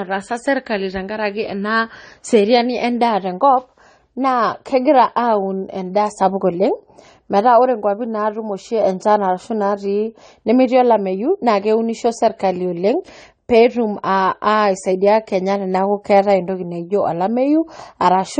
nataasa sirkali tenkarake ena seriani endaa tenkop naa kegira aun endaa sapuk oleng metaa ore nkuapi naatum oshi enchan arashu natii nemetii olameyu naa keunisho serkali oleng peetum uh aisaidia kenya teneeku keetae entoki naijio olameyu arashu